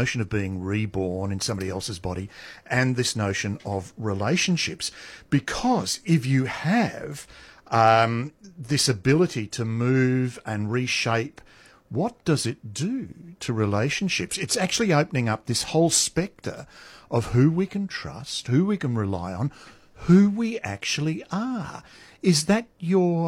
notion of being reborn in somebody else's body, and this notion of relationships, because if you have um, this ability to move and reshape what does it do to relationships? It's actually opening up this whole spectre of who we can trust, who we can rely on, who we actually are. Is that your